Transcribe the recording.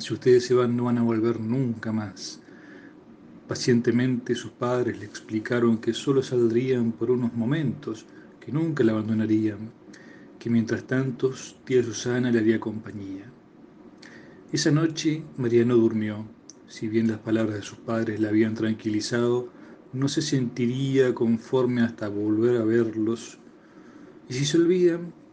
Si ustedes se van, no van a volver nunca más. Pacientemente sus padres le explicaron que solo saldrían por unos momentos, que nunca la abandonarían, que mientras tanto tía Susana le haría compañía. Esa noche María no durmió. Si bien las palabras de sus padres la habían tranquilizado, no se sentiría conforme hasta volver a verlos y si se olvidan,